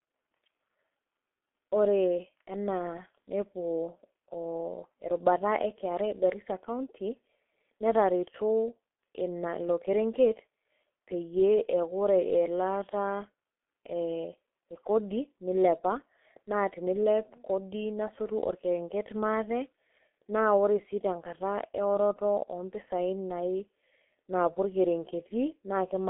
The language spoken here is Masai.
ore enaa ndpuo erubata e kra garisa county. netaretuo ilo kerenket. peyie eeku ore elaata ee kodi nilepa. naa tenilep kodi nasotu orkerenket maate. naa ore sii te nkata eoroto oo mpisai naai naapuo irkerenketi, naa